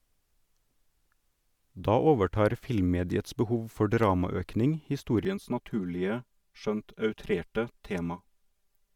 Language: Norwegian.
Da overtar filmmediets behov for dramaøkning historiens naturlige - skjønt outrerte - tema.